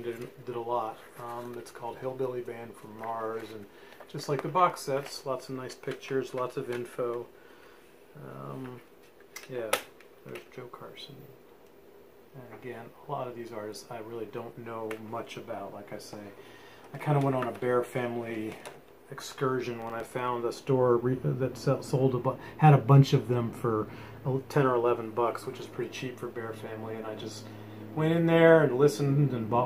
did, did a lot. Um, it's called Hillbilly Band from Mars, and just like the box sets, lots of nice pictures, lots of info. Um, yeah, there's Joe Carson. And again, a lot of these artists I really don't know much about, like I say. I kind of went on a Bear family excursion when I found a store that sold a had a bunch of them for 10 or 11 bucks, which is pretty cheap for Bear Family, and I just went in there and listened and bought